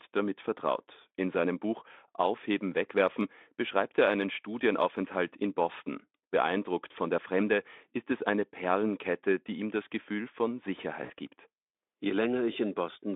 damit vertraut. In seinem Buch Aufheben, Wegwerfen beschreibt er einen Studienaufenthalt in Boston. Beeindruckt von der Fremde ist es eine Perlenkette, die ihm das Gefühl von Sicherheit gibt. Je länger ich in Boston